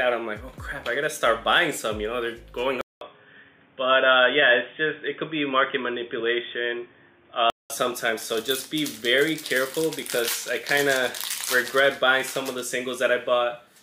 out. I'm like, oh crap, I gotta start buying some, you know, they're going up. But uh, yeah, it's just, it could be market manipulation uh, sometimes. So just be very careful because I kind of regret buying some of the singles that I bought.